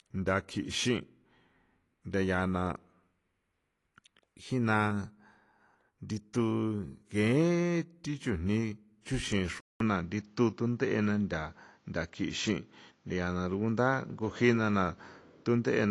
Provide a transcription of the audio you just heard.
ntha kjixin' ntha ya na jina ndithu gen thi chujni chuxin xruna ndithu tunde'e na ntha ntha kjixin ndiana rugunda ngujina na thunde'e